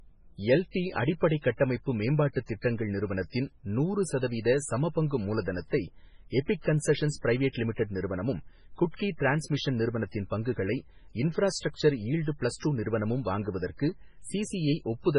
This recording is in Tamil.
எல் டி அடிப்படைக் கட்டமைப்பு மேம்பாட்டுத் திட்டங்கள் நிறுவனத்தின் நூறு சதவீத சமபங்கு மூலதனத்தை எபிக் கன்ஸஷன்ஸ் பிரைவேட் லிமிடெட் நிறுவனமும், குட்கி டிரான்ஸ்மிஷன் நிறுவனத்தின் பங்குகளை இன்ஃப்ராஸ்ட்ரக்சர் யீல்டு பிளஸ் டூ நிறுவனமும் வாங்குவதற்கு சிசிஐ ஒப்புதல்